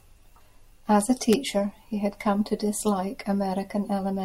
As a teacher, he had come to dislike American